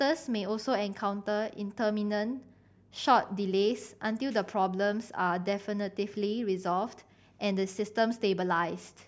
may also encounter intermittent short delays until the problems are definitively resolved and the system stabilised